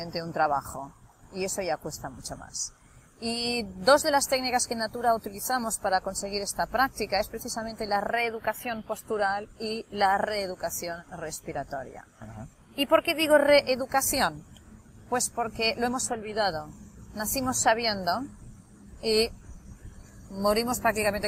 un trabajo, y eso ya cuesta mucho más. Y dos de las técnicas que en Natura utilizamos para conseguir esta práctica es precisamente la reeducación postural y la reeducación respiratoria. ¿Y por qué digo reeducación? Pues porque lo hemos olvidado. Nacimos sabiendo y morimos prácticamente